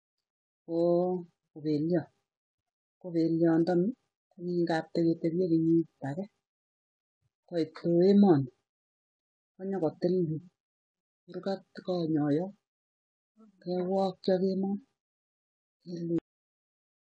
koo ko peliot ko peliondani kokingap teketepie kenyit age koitu emoni konyokotil korkat konyoo yoo kewakcha kemoi kelekei